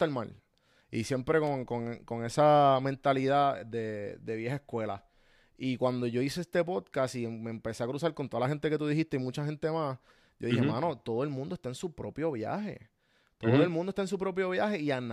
mal. Y siempre con, con, con esa mentalidad de, de, vieja escuela. Y cuando yo hice este podcast y me empecé a cruzar con toda la gente que tú dijiste y mucha gente más, yo dije, mano, todo el mundo está en su propio viaje. Todo el mundo está en su propio viaje y a